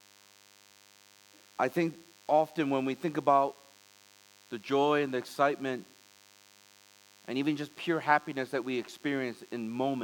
I think often when we think about the joy and the excitement and even just pure happiness that we experience in moments,